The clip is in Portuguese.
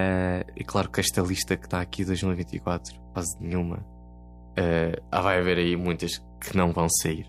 Uh, e claro que esta lista que está aqui 2024, quase nenhuma. Uh, vai haver aí muitas que não vão sair.